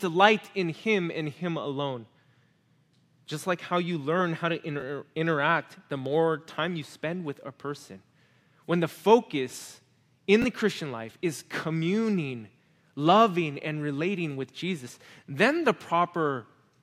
delight in Him and Him alone. Just like how you learn how to inter- interact the more time you spend with a person. When the focus in the Christian life is communing, loving, and relating with Jesus, then the proper